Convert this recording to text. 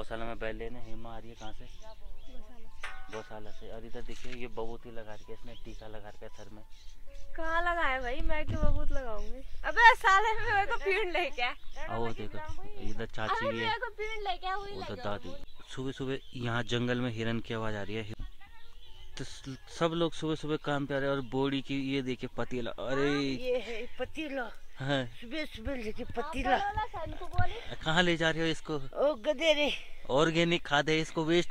गौशाला में बैल लेने हेमा आ रही है कहाँ से गौशाला से और इधर देखिए ये बबूत ही लगा रखी है इसने टीका लगा रखा है सर में कहाँ लगाया भाई मैं क्यों बबूत लगाऊंगी अबे साले में मेरे को पीड़ लेके आओ देखो इधर चाची भी है मेरे को पीड़ उधर तो दादी सुबह सुबह यहाँ जंगल में हिरन की आवाज़ आ रही है तो सब लोग सुबह सुबह काम पे आ रहे हैं और बोड़ी की ये देखे पतीला अरे हाँ, ये है पतीला हाँ सुबह सुबह लेके पतीला कहाँ ले जा रहे हो इसको ओ गधेरे ऑर्गेनिक खाद है इसको वेस्ट